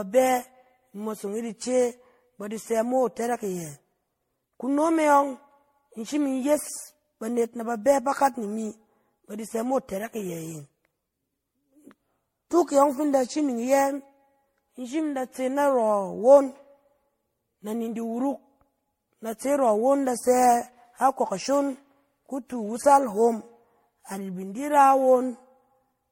bɛ in mosong it ice, ba di sɛ mo itɛrɛk iyɛ. Kunom e yɔng, in shim in yes banet na ba bɛ bakat ni imi, na ba di sɛ mo itɛrɛk iyɛ yeng. tuk ke yɔng fi in da shining iyɛ ne, in shim in da tse narɔ awon, na nin di wuruk, na tseet arɔ awon, in da sɛ akɔk ashon kutu wasal hom, a da bin di ra won.